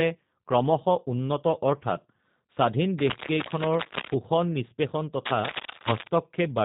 ক্ৰমশঃ উন্নত অৰ্থাৎ স্বাধীন দেশকেইখনৰ শোষণ নিস্পেষণ তথা হস্তক্ষেপ